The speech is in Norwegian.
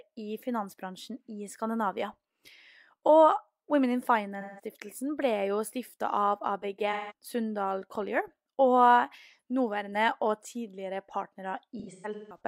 i finansbransjen i Skandinavia. Og Women in Finance-stiftelsen ble jo stifta av ABG Sundal Collier og nåværende og tidligere partnere i selskapet,